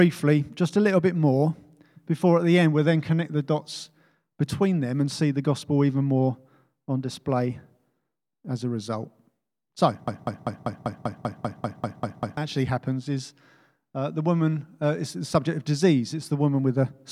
briefly, just a little bit more, before at the end we'll then connect the dots between them and see the gospel even more on display as a result. So, actually happens is uh, the woman uh, is the subject of disease. It's the woman with a